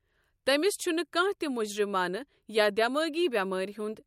تمِس چُھنہٕ کانٛہہ تہٕ مُجزِمانہٕ یا دٮ۪مٲغی بیٚمارِ ہُنٛد